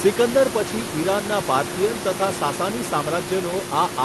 સિકંદર પછી ઈરાનના પાર્થિયન તથા સાસાની સામ્રાજ્યનો આ